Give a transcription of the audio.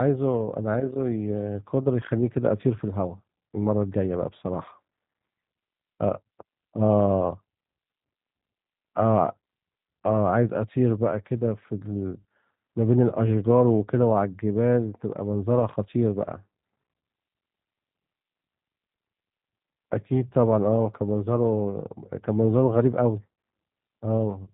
عايزه انا عايزه ي- قدر يخليني كده اطير في الهواء المرة الجاية بقى بصراحة اه اه اه, آه عايز اطير بقى كده في ما بين الأشجار وكده وعلى الجبال تبقى منظرها خطير بقى أكيد طبعا اه كان منظره كان منظره غريب أوي اه